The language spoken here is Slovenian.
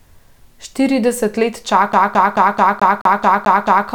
Štirideset let čakamo